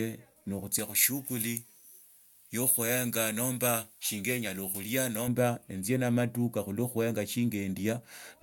nokhutsia khushughuli yokhuenya nomba shinga enyala khulia, nomba enzie na amaduka khulwa khuwenga shinya endia